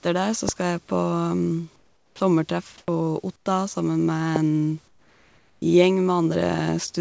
det så skal jeg på sommertreff på Otta sammen med en gjeng med andre